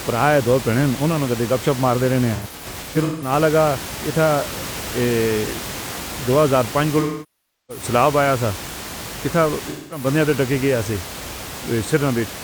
پراے، اوہݙے آکھدن 'گپ شپ مار ݙے رے!' پھر اوہݙے نہ لڳا۔